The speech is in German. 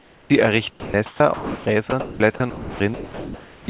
Sie errichten Nester aus Gräsern, Blättern und Rinden, die